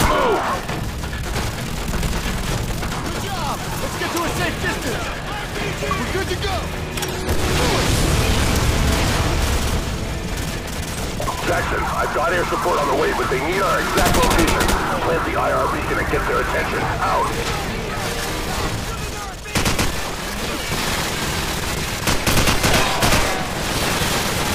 Move. get to a safe distance. We're good to go. Jackson, I've got air support on the way, but they need our exact location. Plant the IR beacon and get their attention. Out!